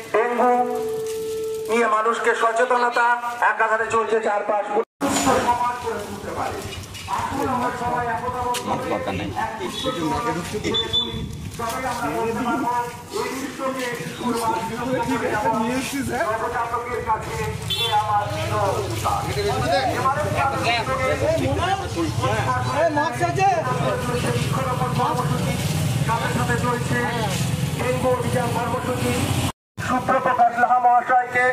dengue নিয়ে মানুষকে সচেতনতা একাধারে চলছে চারপাশ সমাজ এবং